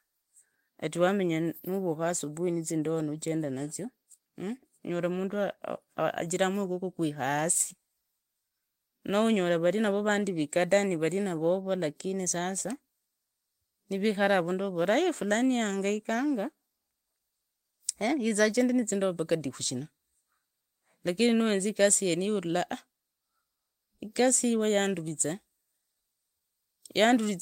ati wamenya ni uvukha aubuhi ni zindoho ni ujenda nazio, unyora varina vovo viigada ni varina vovo